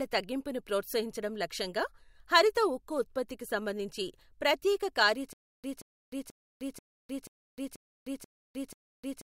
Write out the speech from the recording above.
తగ్గింపును ప్రోత్సహించడం లక్ష్యంగా హరిత ఉక్కు ఉత్పత్తికి సంబంధించి ప్రత్యేక కార్యాచరణ